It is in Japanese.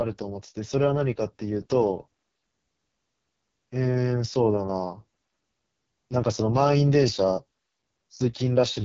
ると思ってて、それは何かっていうと、えーん、そうだな。なんかその満員電車、通勤ラッシュ